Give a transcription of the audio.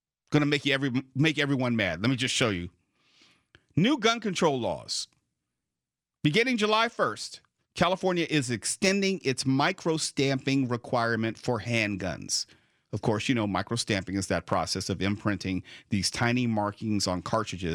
Going to make you every make everyone mad. Let me just show you. New gun control laws. Beginning July 1st, California is extending its micro stamping requirement for handguns. Of course, you know, micro stamping is that process of imprinting these tiny markings on cartridges